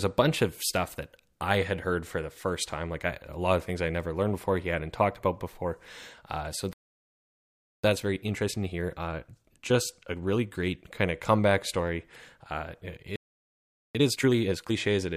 a bunch of stuff that I had heard for the first time, like I, a lot of things I never learned before, he hadn't talked about before. Uh, so that's very interesting to hear. Uh, just a really great kind of comeback story. Uh, it is truly as cliche as it